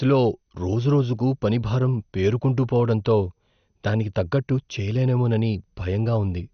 రోజురోజుకు పని భారం పేరుకుంటూ పోవడంతో దానికి తగ్గట్టు చేయలేమోనని భయంగా ఉంది.